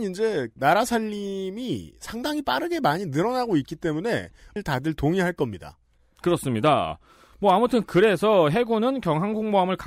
이제 나라 살림이 상당히 빠르게 많이 늘어나고 있기 때문에 다들 동의할 겁니다. 그렇습니다. 뭐 아무튼 그래서 해군은 경항공모함을